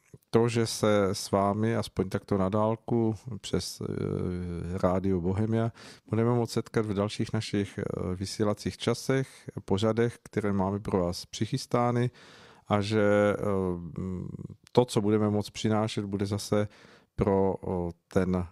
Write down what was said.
to, že se s vámi, aspoň takto na dálku, přes eh, Rádio Bohemia, budeme moct setkat v dalších našich eh, vysílacích časech, pořadech, které máme pro vás přichystány a že to, co budeme moct přinášet, bude zase pro ten